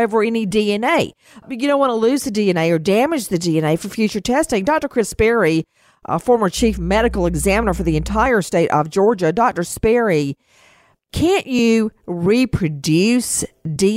over any DNA. You don't want to lose the DNA or damage the DNA for future testing. Dr. Chris Sperry, a former chief medical examiner for the entire state of Georgia, Dr. Sperry, can't you reproduce